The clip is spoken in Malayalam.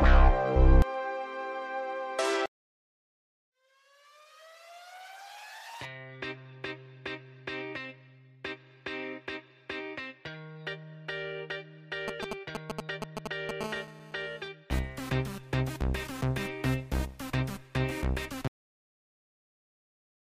thank you